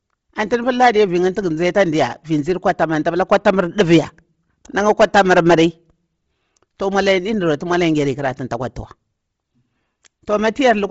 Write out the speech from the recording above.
mda pula cewwa viyini tu gah zi atani virzir kwatam kwatam ɗuvuya na'nya kwatamur mri to maulani adidir wa tunta 'yari ƙarari ta kwa tuwa amma tu yar lukwa